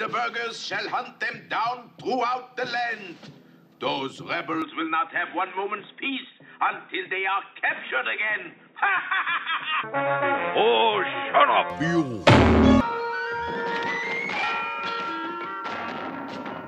Meisterburgers shall hunt them down throughout the land. Those rebels will not have one moment's peace until they are captured again. oh, shut up, you!